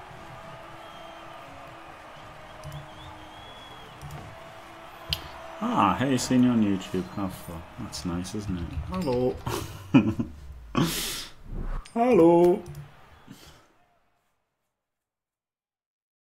Hey, you seen you on YouTube. How far? That's nice, isn't it? Hello. Hello.